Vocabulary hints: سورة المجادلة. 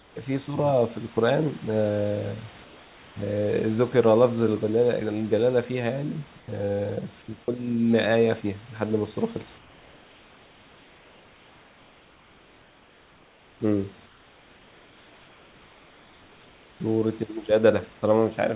في سورة في القرآن آه آه ذكر لفظ الجلالة, الجلالة فيها يعني آه في كل آية فيها لحد ما السورة خلصت مم. سورة المجادلة طالما مش عارف